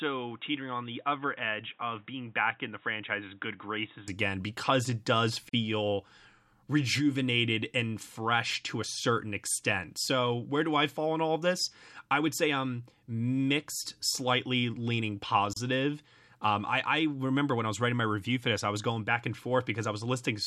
teetering on the other edge of being back in the franchise's good graces again because it does feel rejuvenated and fresh to a certain extent. So, where do I fall in all of this? I would say I'm mixed, slightly leaning positive. Um, I, I remember when I was writing my review for this, I was going back and forth because I was listing